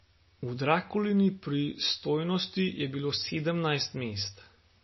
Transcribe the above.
V Drakulini pristojnosti je bilo sedemnajst mest.